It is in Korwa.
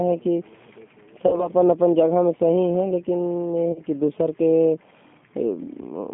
सब अपन जगह म ठीक हवे लेकिन सब